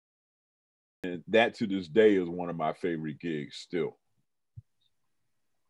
and that to this day is one of my favorite gigs still.